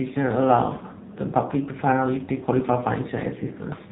application allow the public to find out if they qualify for financial assistance